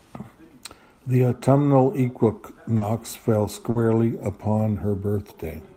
The autumnal equinox fell squarely upon her birthday.